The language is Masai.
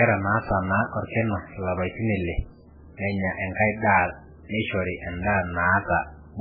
naatanaa orkina ilapaitin ile menya enkai daa neishori endaa naata